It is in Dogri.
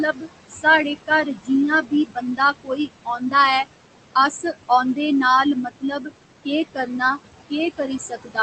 मतलब साढ़े घर जियां बी बंदा कोई औंदा ऐ अस औंदे नाल मतलब केह् करना केह् करी सकदा